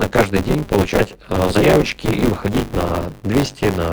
каждый день получать заявочки и выходить на 200, на